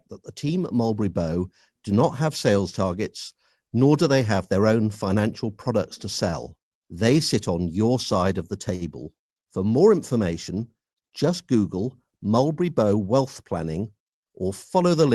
that the team at Mulberry Bow do not have sales targets, nor do they have their own financial products to sell. They sit on your side of the table. For more information, just Google Mulberry Bow Wealth Planning or follow the